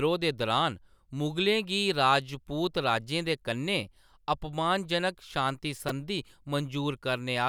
दे दुरान, मुगलें गी राजपूत राजें दे कन्नै अपमानजनक शान्ति संधी मंजूर करने